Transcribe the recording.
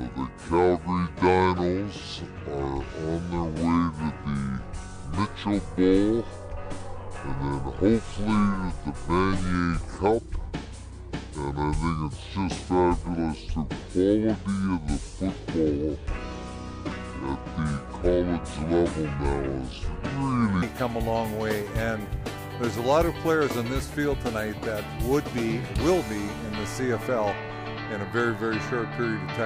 the Calgary Dinos are on their way to the Mitchell Bowl and then hopefully to the Vanier Cup. And I think it's just fabulous. The quality of the football at the college level now has really come a long way. And there's a lot of players on this field tonight that would be, will be in the CFL in a very, very short period of